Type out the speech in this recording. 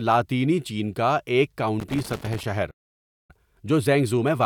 لاطینی چین کا ایک کاؤنٹی سطح شہر جو ژینگژو میں